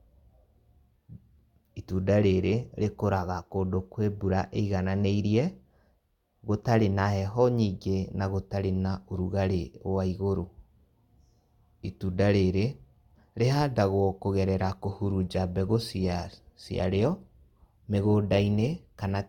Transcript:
Itunda rĩrĩ, rĩkũraga kũndũ kwĩ mbura ĩigananĩirie, gũtarĩ na heho nyingĩ, na gũtarĩ na ũrugarĩ wa igũrũ. itunda rĩrĩ, rĩhandagwo kũgerera kũhũrunja mbegũ cia cia rĩo, mĩgũndainĩ, kana